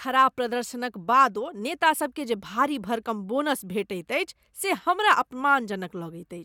खराब प्रदर्शनक बादो नेतासबकेँ जे भारी भरकम बोनस भेटैत अछि से हमरा अपमानजनक लगैत